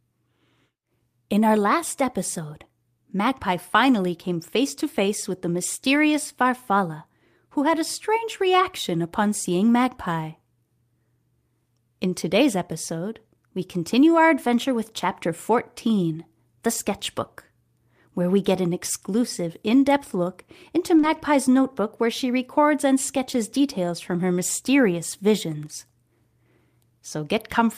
In our last episode, Magpie finally came face to face with the mysterious Farfalla, who had a strange reaction upon seeing Magpie. In today's episode, we continue our adventure with Chapter 14 The Sketchbook where we get an exclusive, in depth look into Magpie's notebook where she records and sketches details from her mysterious visions. So get